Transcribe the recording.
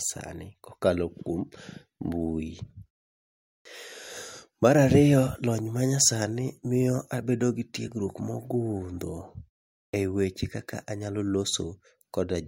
manyasani kokalo kuom mbui. Mar ariyo lony manyasani miyo abedo gi tiegruok mogundho eweche kaka anyalo loso kodaji,